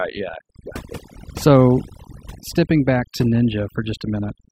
right. Yeah, exactly. So, stepping back to Ninja for just a minute,